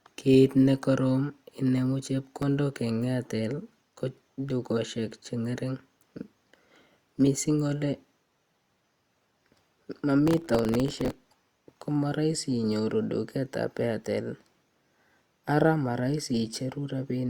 Kiit nekoro inemu chepkondok ing' Airtel ko dukosiek cheng'ering' miising' ole mami taunisiek ko marahisi inyoru duket ap Airtel ara marahisi icheru rabinik